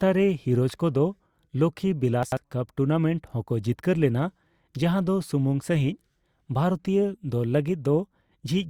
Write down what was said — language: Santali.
ᱦᱤᱨᱳᱡᱽ ᱠᱚᱫᱚ ᱞᱚᱠᱽᱠᱷᱤ ᱵᱤᱞᱟᱥ ᱠᱟᱯ ᱴᱩᱨᱱᱟᱢᱮᱱᱴ ᱦᱚᱠᱚ ᱡᱤᱛᱠᱟᱹᱨ ᱞᱮᱱᱟ, ᱡᱟᱦᱟ ᱫᱚ ᱥᱩᱢᱩᱝ ᱥᱟᱹᱦᱤᱡᱽ ᱵᱷᱟᱨᱚᱛᱤᱭᱟᱹ ᱫᱚᱞ ᱞᱟᱹᱜᱤᱫ ᱫᱚ ᱡᱷᱤᱡᱽᱜᱮ